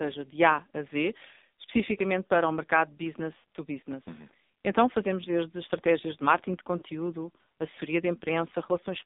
seja, de A a Z, especificamente para o mercado business to business. Uhum. Então fazemos desde estratégias de marketing de conteúdo, assessoria de imprensa, relações